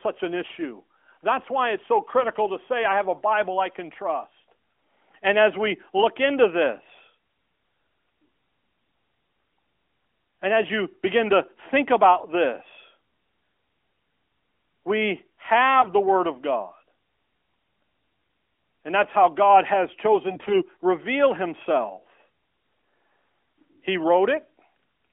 such an issue. That's why it's so critical to say, I have a Bible I can trust. And as we look into this, and as you begin to think about this, we have the Word of God. And that's how God has chosen to reveal Himself. He wrote it